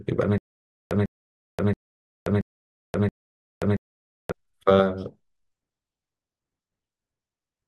يبقى أنا